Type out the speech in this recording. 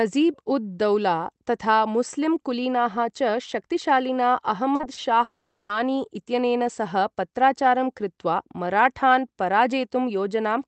नजीब् उद् दौला तथा मुस्लिम् कुलीनाः च शक्तिशालिना अहमद् शाह् दुर्रानी इत्यनेन सह पत्राचारं कृत्वा मराठान् पराजेतुं योजनां